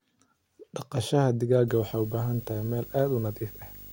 Dhaqashada digaaga waxay u baahan tahay meel aad u nadiif ah.